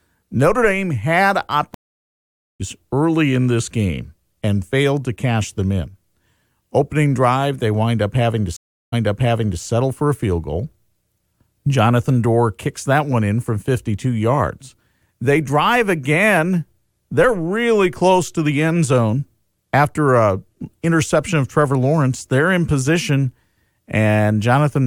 Notre Dame had opportunities early in this game and failed to cash them in. Opening drive, they wind up having to settle for a field goal. Jonathan Doerer kicks that one in from 52 yards. They drive again. They're really close to the end zone after a interception of Trevor Lawrence. They're in position, and Jonathan